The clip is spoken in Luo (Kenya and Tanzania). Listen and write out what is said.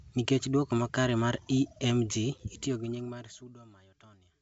Nikech duoko makare mag EMG itiyo gi nying mar pseudo myotonia